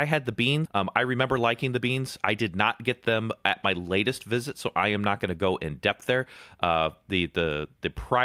I had the beans. Um, I remember liking the beans. I did not get them at my latest visit, so I am not going to go in depth there. Uh, the the the prior